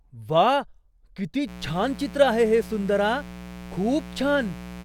वा! किती छान चित्र आहे हे, सुंदरा! खूप छान.